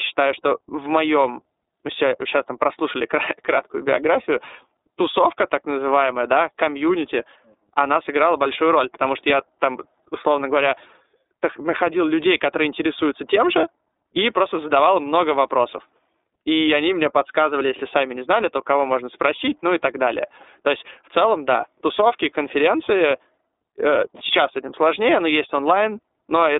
считаю, что в моем... Мы сейчас там прослушали краткую биографию. Тусовка, так называемая, да, комьюнити, она сыграла большую роль, потому что я там, условно говоря, находил людей, которые интересуются тем же, и просто задавал много вопросов и они мне подсказывали, если сами не знали, то кого можно спросить, ну и так далее. То есть, в целом, да, тусовки, конференции, э, сейчас с этим сложнее, но есть онлайн, но